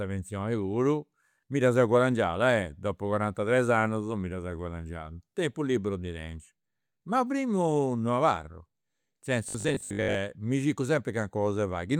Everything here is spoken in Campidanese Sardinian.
pensioni puru, mi dda seu guadangiada dopu corantatres annus mi dda seu guadangiada, tempu liberu ndi tengiu. Ma firmu non abarru, cioè in su sensu chi mi circu sempri calicuna cosa de fai, chi